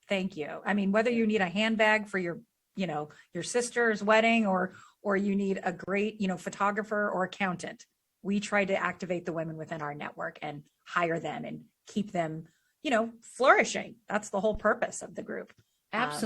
thank you i mean whether you need a handbag for your you know your sister's wedding or or you need a great you know photographer or accountant we try to activate the women within our network and hire them and keep them you know flourishing that's the whole purpose of the group um,